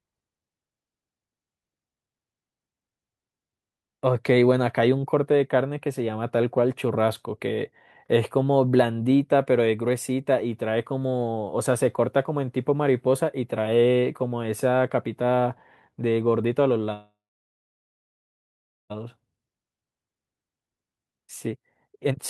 Ok, bueno, acá hay un corte de carne que se llama tal cual churrasco, que es como blandita, pero es gruesita y trae como, o sea, se corta como en tipo mariposa y trae como esa capita de gordito a los lados. Sí. En-